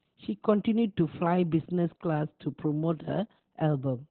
she continued to fly business class to promote her album